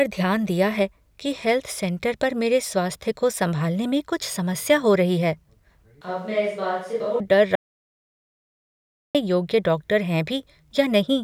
पर ध्यान दिया है कि हेल्थ सेंटर पर मेरे स्वास्थ्य को संभालने में कुछ समस्या हो रही है। अब मैं इस बात से बहुत डर रहा में योग्य डॉक्टर हैं भी या नहीं।